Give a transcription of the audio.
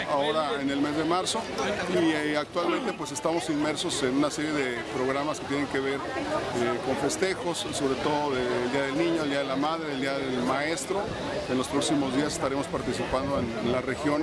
ahora en el mes de marzo, y eh, actualmente pues estamos inmersos en una serie de programas que tienen que ver eh, con festejos, sobre todo el Día del Niño, el Día de la Madre, el Día del Maestro. En los próximos días estaremos participando en las regiones,